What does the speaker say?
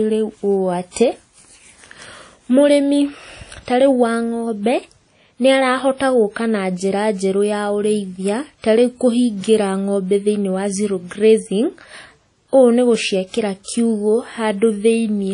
kĩrĩu ũũ atĩ, mũrĩmi ta rĩu wa ng'ombe nĩ arahota gũka na njĩra njerũ ya ũrĩithia ta rĩu kũhingĩra ng'ombe thĩinĩ wa zero grazing, ũũ nĩ gũciakĩra kiugũ handũ thĩinĩ